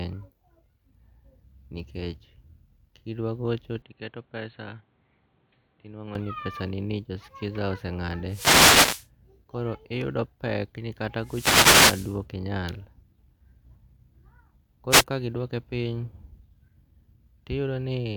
nikech kidwagocho tiketo pesa tiwango'ni pesanini jo skiza ose nga'de, koro uyudo pek mara kata gocho ne wadu okinyal koro kagidwoke piny tiyudo ni.